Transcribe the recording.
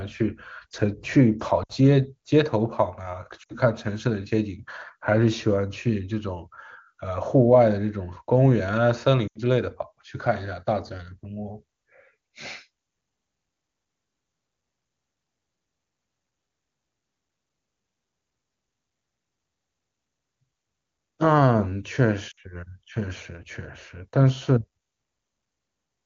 去城去跑街街头跑呢，去看城市的街景，还是喜欢去这种呃户外的这种公园啊、森林之类的跑，去看一下大自然的风光？嗯，确实，确实，确实，但是。